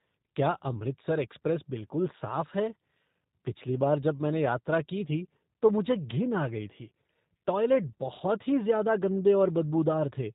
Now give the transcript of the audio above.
क्या अमृतसर एक्सप्रेस बिलकुल साफ है? पिछली बार जब मैंने यात्रा की थी, तो मुझे घिन आ गई थी। टॉयलेट बहुत ही ज़्यादा गंदे और बदबूदार थे।